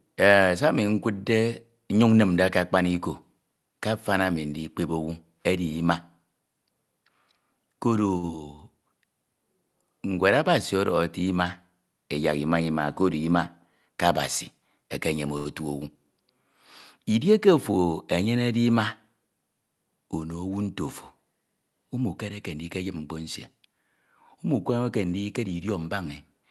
Enh se ama nkndde nyun nmmde ke akpaniko edi ima koro nwed Abasi ọdọkho ete ima yak inaa ima koro ke Abasi efoeyeon otu owu, edieke ofo enyenede ima ono owu nte ofo umukere ndiyip mkpo nsie, umukemeke ǐ fiok mbana e